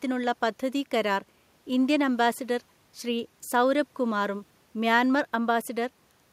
പദ്ധതി കരാര്‍ Indian‍ ambassador‍ ശ്രീസൗരഭ് കുമാറും മ്യാന്മര്‍ അംബാസിഡര്‍